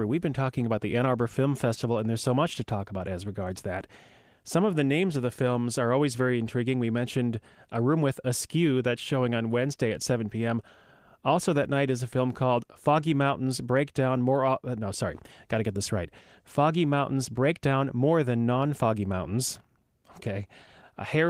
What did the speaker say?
We've been talking about the Ann Arbor Film Festival, and there's so much to talk about as regards that. Some of the names of the films are always very intriguing. We mentioned A Room with Askew that's showing on Wednesday at 7 p.m. Also that night is a film called Foggy Mountains Breakdown. More. O- uh, no, sorry, got to get this right. Foggy Mountains Breakdown More Than Non-Foggy Mountains. Okay, a Hair